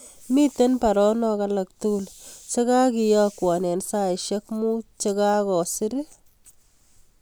Miten baronok alak tugul chegageyakwon en saisiek mut chegagosir